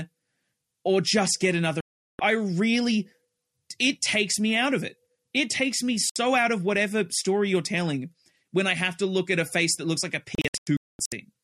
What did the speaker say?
or just get another I really it takes me out of it. It takes me so out of whatever story you're telling when I have to look at a face that looks like a PS2 cutscene.